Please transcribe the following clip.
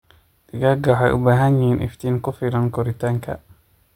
Digaaga waxay u baahan yihiin iftiin ku filan koritaanka.